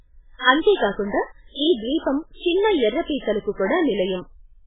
అంతే కాకుండా, ఈ ద్వీపం చిన్న ఎర్ర పీతలకు కూడా నిలయం.